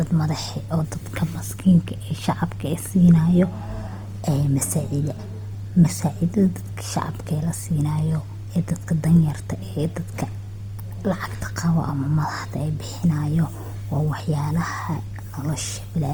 dadka madaxda oo dadka maskinka sinayo masacidha, Dadka madaxda ah ee bulshada hoggaamiya waxay